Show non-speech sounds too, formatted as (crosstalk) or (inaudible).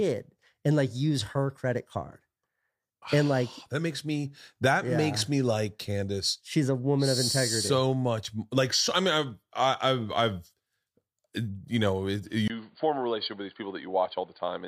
kid and like use her credit card and (sighs) like that makes me that yeah. makes me like Candice. She's a woman of integrity. So much like so, I mean I've I've, I've you know it, you form a relationship with these people that you watch all the time